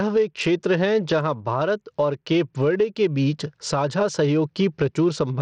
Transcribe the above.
यह वे क्षेत्र हैं जहां भारत और केप वर्डे के बीच साझा सहयोग की प्रचुर